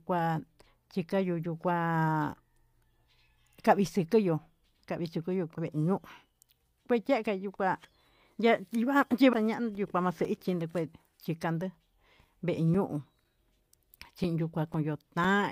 kuá chikayu yuu kuá kavixike yo'ó, akvexhika yuu kave'e ñuu kue cheka yuu kuá ya'a chinvandó vixa'a yanduu kua maxhete nikueye, chikanduu vee ñuu chiyota koyon taí